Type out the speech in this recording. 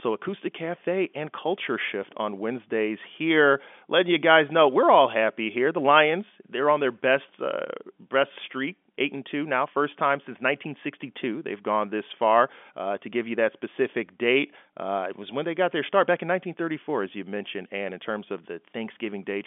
Acoustic Cafe and Culture Shift on Wednesdays here. Letting you guys know we're all happy here. The Lions, they're on their best, uh, best streak eight and two now, first time since 1962 they've gone this far. Uh, to give you that specific date, uh, it was when they got their start back in 1934, as you mentioned, and in terms of the Thanksgiving Day